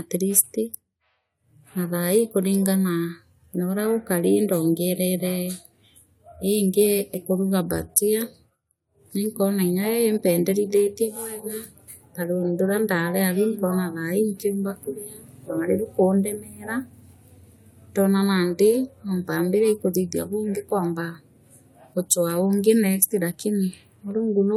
atleast na thaii kuringana noo uria gukae indoongenare ngugi ingi en kuruga bhajia nainkwora nyayo impondereithitie bwega na loan ruria ndari aru inkwona thaii nkiumbe kuria rwari rukuundemera ndoora nandi noompambire ikathiria buungi kwamba guchwa uungi next lakini murungu